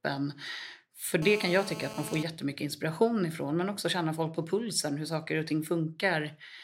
för det kan jag tycka att man får jättemycket inspiration ifrån. Men också känna folk på pulsen, hur saker och ting funkar.